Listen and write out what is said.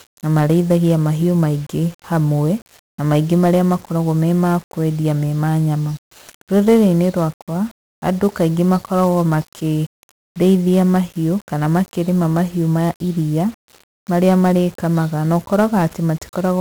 na marĩithagia mahiũ maingĩ hamwe na maingĩ marĩa makoragwo me makwendia me ma nyama. Rũrĩrĩ-inĩ rwakwa, andũ kaingĩ makoragwo makĩrĩithia mahiũ, kana makĩrĩma mahiũ ma iriia marĩa marĩkamaga, na ũkoraga atĩ matikoragwo